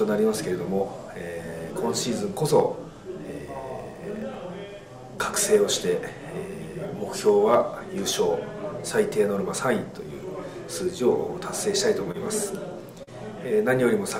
となりますけれども、えー、今シーズンこそ、えー、覚醒をして、えー、目標は優勝最低ノルマ3位という数字を達成したいと思います、えー、何よりも昨